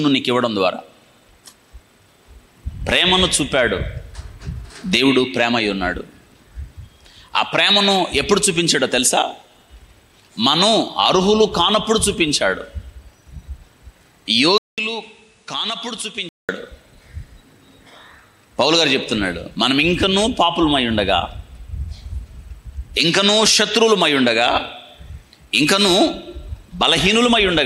నీకు ఇవ్వడం ద్వారా ప్రేమను చూపాడు దేవుడు అయి ఉన్నాడు ఆ ప్రేమను ఎప్పుడు చూపించాడో తెలుసా మనం అర్హులు కానప్పుడు చూపించాడు యోగ్యులు కానప్పుడు చూపించాడు పౌలు గారు చెప్తున్నాడు మనం ఇంకనూ పాపులమై ఉండగా ఇంకనూ శత్రువులమై ఉండగా ఇంకను బలహీనులమై ఉండగా